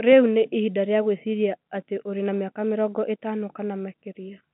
Rĩu nĩ ihinda rĩa gwĩciria atĩ ũrĩ na mĩaka mĩrongo ĩtano kana makĩria